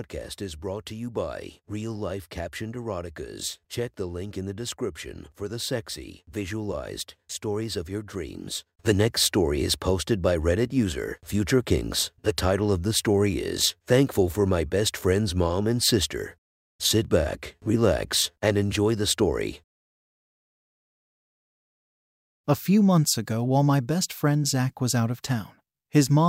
podcast is brought to you by Real Life Captioned Eroticas. Check the link in the description for the sexy, visualized stories of your dreams. The next story is posted by Reddit user Future Kings. The title of the story is Thankful for My Best Friend's Mom and Sister. Sit back, relax, and enjoy the story. A few months ago, while my best friend Zach was out of town, his mom,